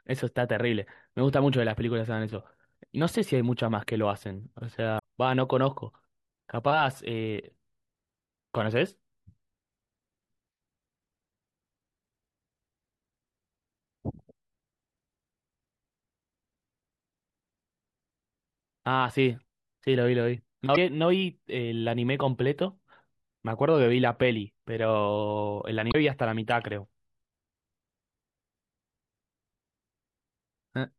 eso está terrible. Me gusta mucho que las películas hagan eso. Y no sé si hay muchas más que lo hacen. O sea, va, no conozco. Capaz, eh, ¿conoces? Ah, sí, sí, lo vi, lo vi. No vi, no vi el anime completo. Me acuerdo que vi la peli, pero el anime vi hasta la mitad, creo. Eh,